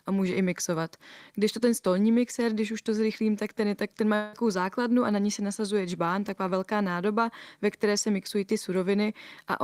a může i mixovat. Když to ten stolní mixér, když už to zrychlím, tak ten, je tak, ten má takovou základnu a na ní se nasazuje džbán, taková velká nádoba, ve které se mixují ty suroviny a